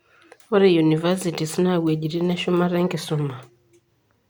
Ore universities naa iwuejitin eshumata enkisuma.